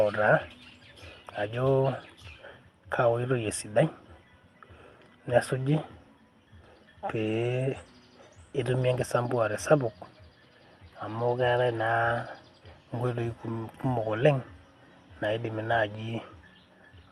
autaa ajo kaa oitoi esidai nesuji pe itumi enkikesare sapuk amu keetau nai nkoitoi kumok naidimi nai